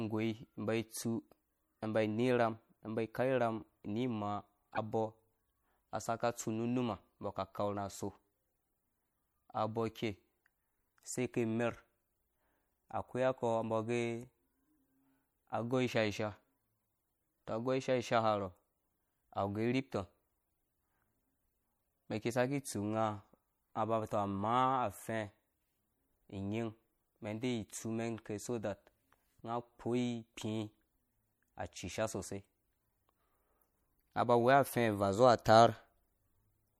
goi mbai tsumɛn bani rham mɛn ba kau irham abɔɔ asaka tsu nu numa mbɔ ka kau rha so abɔɔ kei sei ke mer akwai ago mbɔ gɛ agouishasha tɔ agou ishasha harɔ awu gɛrhipton mɛn ki saki tsu nga nga ba atɔng amaanga afɛɛ inyin mɛn dɛ tsumɛn akɛ so that nga kpo ikpii acisha so sei nga bawu afɛ avaa zuwa ataar